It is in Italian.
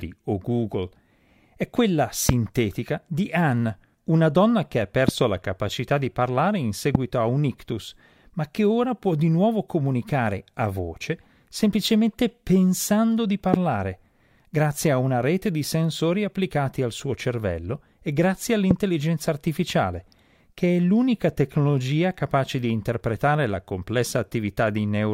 o Google, è quella sintetica di Anne, una donna che ha perso la capacità di parlare in seguito a un ictus, ma che ora può di nuovo comunicare a voce, semplicemente pensando di parlare, grazie a una rete di sensori applicati al suo cervello e grazie all'intelligenza artificiale, che è l'unica tecnologia capace di interpretare la complessa attività di